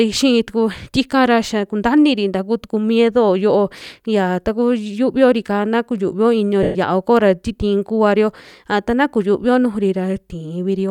xii tuku tika'ra xia kunta iniri taa kutuku miedo'o yo'o ñia taku yuviori'ka na kuyuvio iniori xiao koo'ra ti tii kuvario, a ta na kuyuvio nujuri ra tivi'riyo.